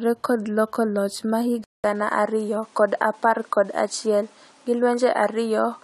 kod loko loch ma higa gana ariyo kod apar kod achiel gi lwenje ariyo